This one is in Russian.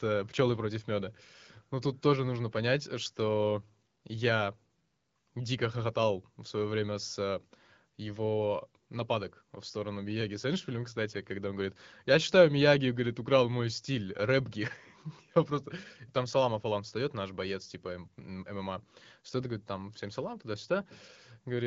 это пчелы против меда. Ну тут тоже нужно понять, что я дико хохотал в свое время с э, его нападок в сторону Мияги с Эншпилем, кстати, когда он говорит, я считаю, Мияги, говорит, украл мой стиль, рэпги. Я просто... Там Саламов Алам встает, наш боец, типа эм, ММА. Стоит, говорит, там всем салам, туда-сюда. Говорит,